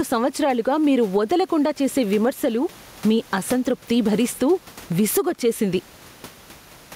సంవత్సరాలుగా మీరు వదలకుండా చేసే విమర్శలు, మీ అసంతృప్తి భరిస్తూ విసుగొచ్చేసింది.